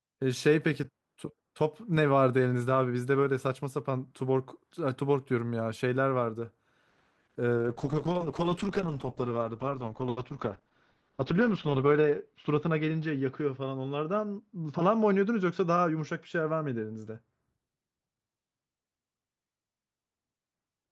E, şey peki tu- top ne vardı elinizde abi? Bizde böyle saçma sapan tuborg, ay, tuborg diyorum ya şeyler vardı. E, Coca-Cola, Cola Turca'nın topları vardı pardon Cola Turca. Hatırlıyor musun onu böyle suratına gelince yakıyor falan onlardan falan mı oynuyordunuz yoksa daha yumuşak bir şeyler var mıydı elinizde?